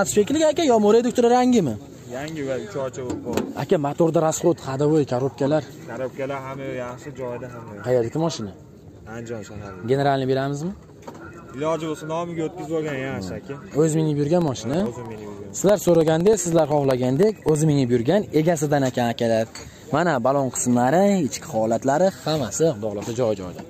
o'rnatish shekilli aka yo reduktor rangimi yangi va uch ocha aka motorda расход ходовой korobkalar korobkalar hamma yaxshi joyida hamma qayerniki mashina andijon shahar generalni beramizmi iloji bo'lsa nomiga o'tkazib olgan yaxshi aka o'zi minib yurgan mashina o'zi minib sizlar so'ragandek sizlar xohlagandek o'zi minib yurgan egasidan ekan akalar mana balon qismlari ichki holatlari hammasi xudo joy joyida